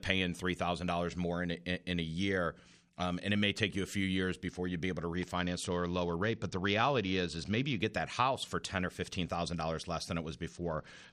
paying $3,000 more in a, in a year. Um, and it may take you a few years before you would be able to refinance or a lower rate. But the reality is, is maybe you get that house for ten or fifteen thousand dollars less than it was before.